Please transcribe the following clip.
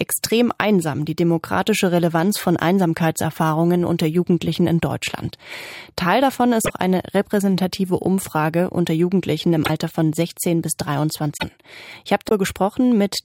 Extrem einsam, die demokratische Relevanz von Einsamkeitserfahrungen unter Jugendlichen in Deutschland. Teil davon ist auch eine repräsentative Umfrage unter Jugendlichen im Alter von 16 bis 23 Ich habe gesprochen mit